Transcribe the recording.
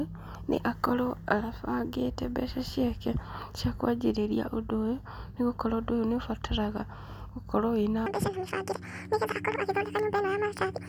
nĩ akorwo abangĩte mbeca ciake cia kwanjĩrĩria ũndũ ũyũ, nĩ gũkorwo ũndũ ũyũ nĩ ũbataraga gũkorwo wĩna mbeca na mĩbangĩre, nĩgetha akorwo agĩthondeka nyũmba ĩno ya maratathi.